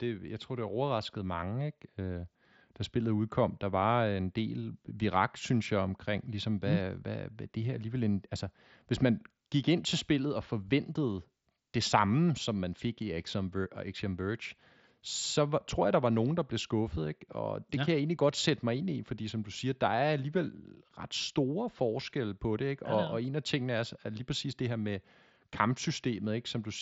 det, jeg tror, det overraskede mange, ikke? Øh, da spillet udkom. Der var en del virak, synes jeg, omkring, ligesom, hvad, mm. hvad, hvad det her alligevel... En, altså, hvis man gik ind til spillet og forventede det samme, som man fik i Axiom, Verge, så var, tror jeg, der var nogen, der blev skuffet. Ikke? Og det ja. kan jeg egentlig godt sætte mig ind i, fordi som du siger, der er alligevel ret store forskelle på det. Ikke? Og, ja, ja. og en af tingene er, er lige præcis det her med kampsystemet, ikke? som du